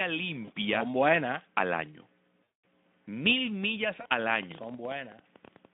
limpia al año. Mil millas al año. Son buenas.